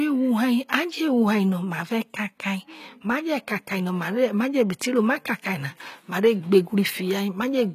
hu ai aje huai no ma ve kakau ma je kakai no maje bi ti ru ma kakai na re gbe